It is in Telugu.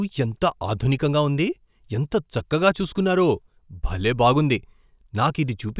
ఎంత ఆధునికంగా ఉంది, ఎంత చక్కగా చూస్కున్నారో, భలే బాగుంది! నాకు ఇది